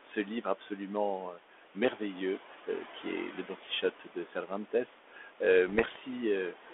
ce livre absolument euh, merveilleux euh, qui est le Don Quichotte de Cervantes. merci